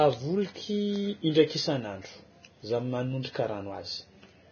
voliky indraiky isan'andro za manondraka rano azy.